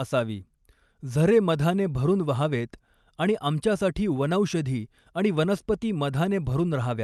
असावी, झरे मधाने भरून वहावेत आणि आमच्यासाठी वनौषधी आणि वनस्पती मधाने भरून रहाव्यात!